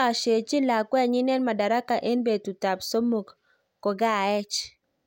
Iyasiechin lakwenyi en madaraka en petut ap somok kokaech